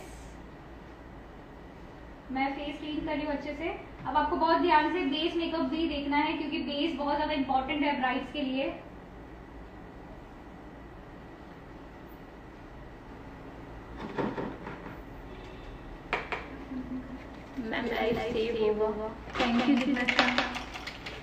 मैं face clean कर रही हूँ अच्छे से अब आपको बहुत ध्यान से बेस मेकअप भी देखना है क्योंकि बेस बहुत ज्यादा इंपॉर्टेंट है ब्राइड्स के लिए मैम लाइफ सेव होगा थैंक यू जितना शाह